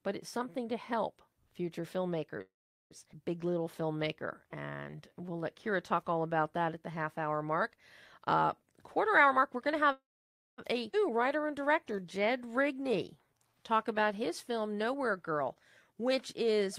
but it's something to help future filmmakers big little filmmaker. And we'll let Kira talk all about that at the half hour mark. Uh, quarter hour mark, we're going to have a new writer and director, Jed Rigney, talk about his film Nowhere Girl, which is